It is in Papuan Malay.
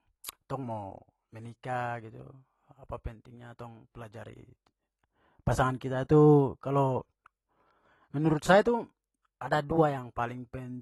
tong mau menikah gitu apa pentingnya tong pelajari pasangan kita itu, kalau menurut saya itu ada dua yang paling